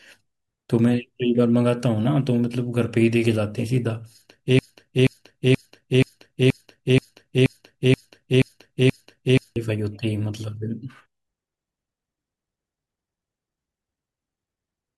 तो मैं कई बार मंगाता हूँ ना तो मतलब घर पे ही देके जाते हैं सीधा एक वेरीफाई होती है मतलब